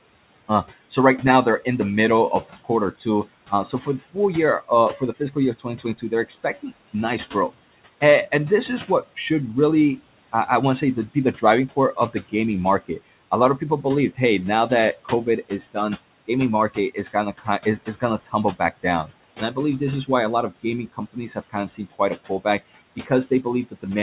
Uh, so right now they're in the middle of quarter two. Uh, so for the full year, uh, for the fiscal year of 2022, they're expecting nice growth. And, and this is what should really I want to say to be the driving port of the gaming market. A lot of people believed, hey, now that COVID is done, gaming market is gonna is, is gonna tumble back down. And I believe this is why a lot of gaming companies have kind of seen quite a pullback because they believe the demand